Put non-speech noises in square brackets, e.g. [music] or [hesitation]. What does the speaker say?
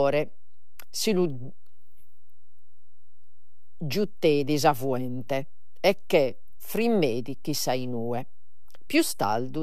Bobore si lu [hesitation] jutteit sa fuente, e che frimmeit chissà ue. Pius tardu